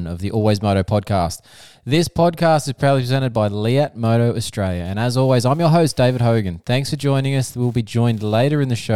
of the Always Moto podcast. This podcast is proudly presented by Leatt Moto Australia. And as always, I'm your host, David Hogan. Thanks for joining us. We'll be joined later in the show